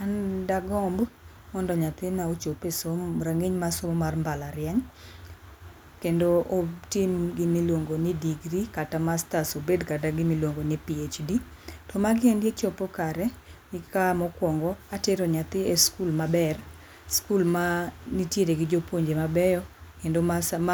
An dagomb mondo nyathina ochope rang'iny mar somo mar mblariany kendo otim gima iluongoni degree kata masters obedgi kata gi gima luongoni PHD. To magi endi chopo kare ka mokuongo atero nyathi e skul maber skul mantiere gi jouonje mabeyo kendo ma sama